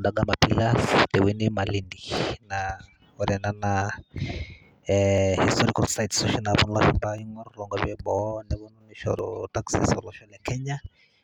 Dagama pillars tewueji naji malindi naa ore ena naa eh, historical sites oshi naponu ilashumpa aing'orr tonkuapi eboo neponu nishoru taxes olosho le kenya